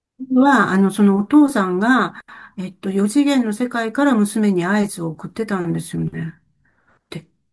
ッ。は、あの、そのお父さんが、えっと、四次元の世界から娘に合図を送ってたんですよね。で、